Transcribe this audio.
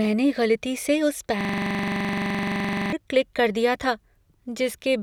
मैंने गलती से उस स्पैमर पर क्लिक कर दिया था, जिसके